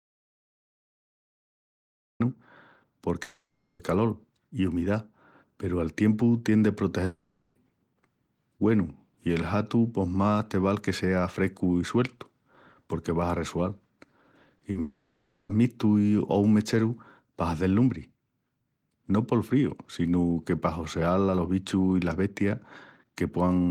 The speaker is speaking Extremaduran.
un güenu porque calol i umidá peru al tiempu tien de protegel Güenu, i el hatu pos más te val que sea frescu i sueltu porque vas a resual. I mistus o un mecheru pa hazel lumbri. No pol fríu sino que pa hosseal alos bichus i las bestias que puean